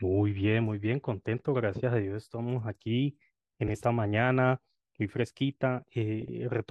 Muy bien, muy bien, contento, gracias a Dios. Estamos aquí en esta mañana, muy fresquita, eh,